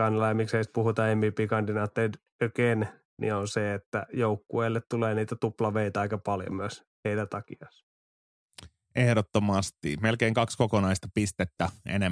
kannalla ja miksei puhuta MVP-kandidaatteiden niin on se, että joukkueelle tulee niitä tuplaveita aika paljon myös heitä takia. Ehdottomasti. Melkein kaksi kokonaista pistettä enemmän